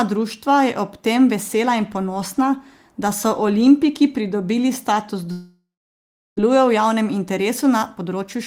društva je ob tem vesela in ponosna, da so Olimpiki pridobili status deluje v javnem interesu na področju